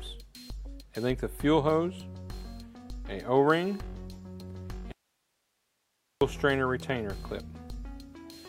a length of fuel hose, a O-ring, strainer retainer clip. I'm